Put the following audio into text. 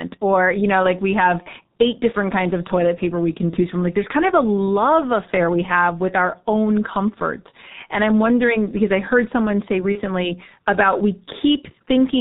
or, you know, like we have eight different kinds of toilet paper we can choose from. Like there's kind of a love affair we have with our own comfort. And I'm wondering, because I heard someone say recently about we keep thinking